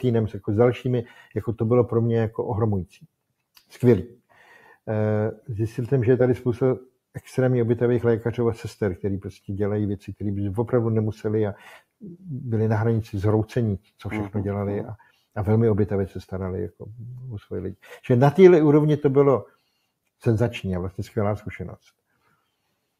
Foltínem, s, jako s dalšími, jako to bylo pro mě jako ohromující. Skvělý. Eh, zjistil jsem, že je tady spousta extrémně obytavých lékařů a sester, kteří prostě dělají věci, které by opravdu nemuseli a byli na hranici zhroucení, co všechno mhm. dělali a, a velmi obytavě se starali jako o svoje lidi. Že na téhle úrovni to bylo senzační a vlastně skvělá zkušenost.